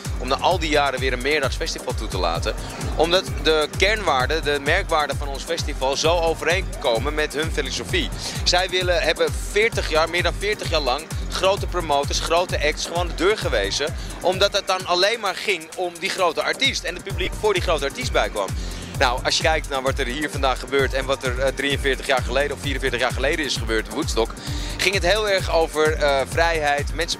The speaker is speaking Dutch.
om na al die jaren weer een meerdagsfestival toe te laten. Omdat de kernwaarden, de merkwaarden van ons festival zo overeenkomen met hun filosofie. Zij willen, hebben 40 jaar, meer dan 40 jaar lang grote promotors, grote acts gewoon de deur gewezen. Omdat het dan alleen maar ging om die grote artiest en het publiek voor die grote artiest bij kwam. Nou, als je kijkt naar wat er hier vandaag gebeurt en wat er 43 eh, jaar geleden of 44 jaar geleden is gebeurd in Woodstock, ging het heel erg over eh, vrijheid, mensen